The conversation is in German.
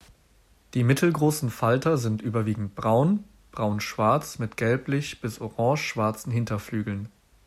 Die mittelgroßen Falter sind überwiegend braun, braunschwarz mit gelblich bis orange-schwarzen Hinterflügeln.